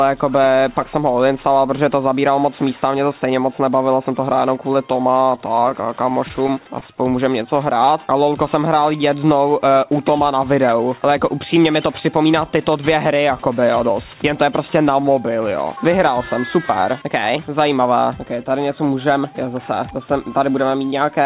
ale jakoby pak jsem ho odinstaloval, protože to zabíralo moc místa, mě to stejně moc nebavilo, jsem to hrál jenom kvůli Toma tak a kamošům, spolu můžem něco hrát. A LOLko jsem hrál jednou uh, u Toma na videu, ale jako upřímně mi to připomíná tyto dvě hry, jakoby, jo, dost. Jen to je prostě na mobil, jo. Vyhrál jsem, super. OK, zajímavé. OK, tady něco můžem, jo, zase, zase tady budeme mít nějaké